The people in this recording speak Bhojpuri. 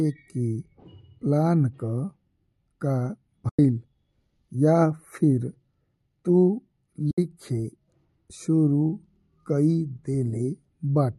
के प्लान का का भइल या फिर तु लिखे शुरू कई देले बाड़ा।